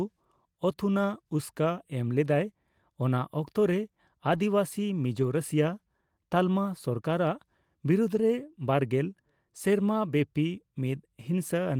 ᱚᱷᱚᱛᱷᱩᱱᱟ ᱩᱥᱠᱟᱹ ᱮᱢ ᱞᱮᱫᱟᱭ, ᱚᱱᱟ ᱚᱠᱛᱚ ᱨᱮ ᱟᱹᱫᱤᱵᱟᱥᱤ ᱢᱤᱡᱳ ᱨᱟᱹᱥᱤᱭᱟ ᱛᱟᱞᱢᱟ ᱥᱚᱨᱠᱟᱨᱟᱜ ᱵᱤᱨᱩᱫ ᱨᱮ ᱵᱟᱨᱜᱮᱞ ᱥᱮᱨᱢᱟᱵᱮᱯᱤ ᱢᱤᱫ ᱦᱤᱱᱥᱟᱹ